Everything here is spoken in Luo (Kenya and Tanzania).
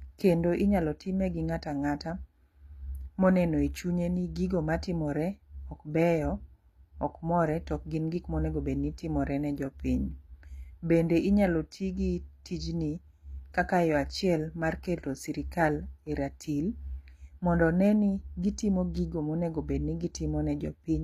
kendo inyalo time gi ng'ata ng'ata moneno e chunye ni gigo matimore ok beyo, ok more tok gin gik monego bed ni timore ne jopiny. Bende inyalo tigi tijni kaka yoo achiel mar keto sirikal e ratil mondo one ni gitimo gigo monego bedni gitimo ne jopiny